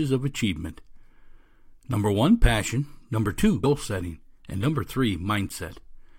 of achievement. Number one, passion. Number two, goal setting. And number three, mindset.